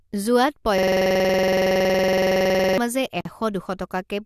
যোৱাত পইচা মাজে এশ দুশ টকাকে